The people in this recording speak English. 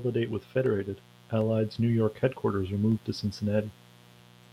with Federated, Allied's New York headquarters moved to Cincinnati.